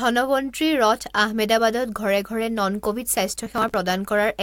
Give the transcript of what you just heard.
ধনৱন্ত্ৰী ৰথ আহমেদাবাদত ঘৰে ঘৰে নন কভিড স্বাস্থ্য সেৱা প্ৰদান কৰাৰ